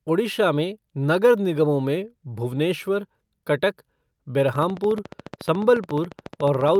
ओडिशा में नगर निगमों में भुवनेश्वर, कटक, बेरहामपुर, संबलपुर और राउरकेला